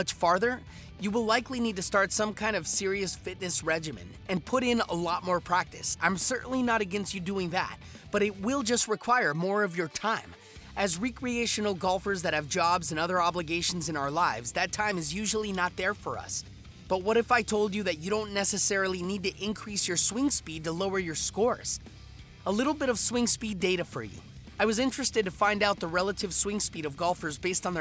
farther, you will likely need to start some kind of serious fitness regimen and put in a lot more practice. I'm certainly not against you doing that, but it will just require more of your time. As recreational golfers that have jobs and other obligations in our lives, that time is usually not there for us. But what if I told you that you don't necessarily need to increase your swing speed to lower your scores? A little bit of swing speed data for you. I was interested to find out the relative swing speed of golfers based on their